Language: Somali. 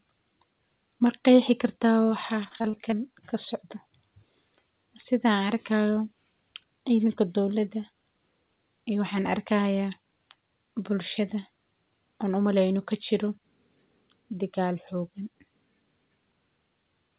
Ma qexi karta wxa halkan kasocdo sothan arkayo cidanka dowdalada iyo wxan anrkaya bulshada onumaleyno inu kajiro digal xogan.